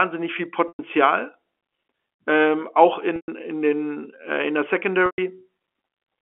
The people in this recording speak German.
wahnsinnig viel Potenzial ähm, auch in, in, den, äh, in der Secondary.